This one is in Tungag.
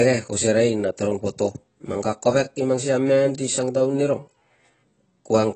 pege ko serei na tarong po to, man ka kovek i mang sikei a mengen si sang taun irong kuo angkoai